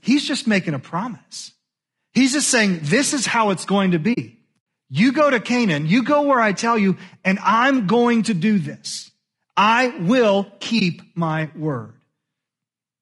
he's just making a promise. He's just saying, This is how it's going to be. You go to Canaan, you go where I tell you, and I'm going to do this. I will keep my word.